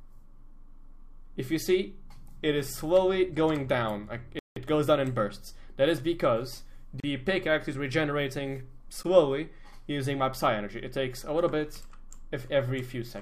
If you see, it is slowly going down. It goes down in bursts. That is because the pickaxe is regenerating slowly using my Psy energy. It takes a little bit if every few